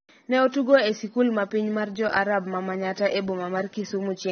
ne otugo e sikul ma piny mar Jo-Arab ma Manyatta e boma mar Kisumu chieng'